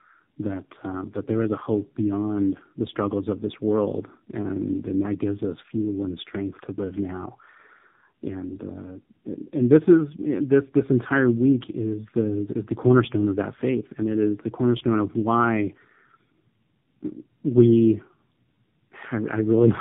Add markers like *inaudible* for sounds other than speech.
that um, that there is a hope beyond the struggles of this world and and that gives us fuel and strength to live now and uh, and this is this this entire week is the is the cornerstone of that faith, and it is the cornerstone of why we. I, I really *laughs*